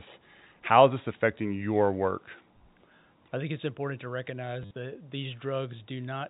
How is this affecting your work? I think it's important to recognize that these drugs do not